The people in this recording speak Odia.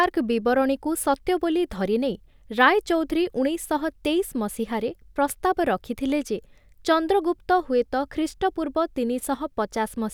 ବିବରଣୀକୁ ସତ୍ୟ ବୋଲି ଧରିନେଇ ରାୟଚୌଧୁରୀ ଉଣେଇଶଶହ ତେଇଶ ମସିହାରେ ପ୍ରସ୍ତାବ ରଖିଥିଲେ ଯେ, ଚନ୍ଦ୍ରଗୁପ୍ତ ହୁଏତ ଖ୍ରୀଷ୍ଟପୂର୍ବ ତିନିଶହ ପଚାଶ